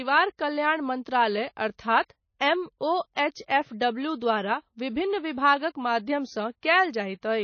परिवार कल्याण मन्त्रालय अर्थात एमओएचएफडब्ल्यू द्वारा विभिन्न विभागक माध्यमसँ कयल जाइत